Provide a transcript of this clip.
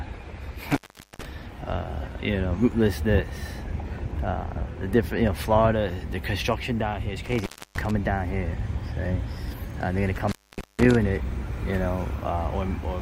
uh, you know, rootlessness uh, the different, you know, Florida, the construction down here is coming down here, right? Uh, and they're gonna ruin it, you know, uh, or, or